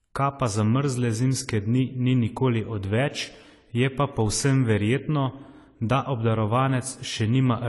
Kapa za mrzle zimske dni ni nikoli odveč, je pa povsem verjetno, da obdarovanec še nima